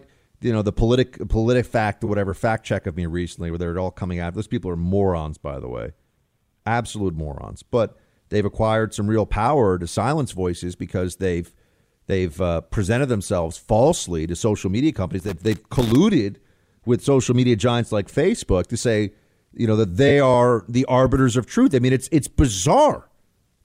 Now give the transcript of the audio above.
you know the politic PolitiFact or whatever fact check of me recently where they're all coming out. Those people are morons, by the way, absolute morons. But they've acquired some real power to silence voices because they've they've uh, presented themselves falsely to social media companies. They've they've colluded with social media giants like Facebook to say you know that they are the arbiters of truth. I mean, it's it's bizarre,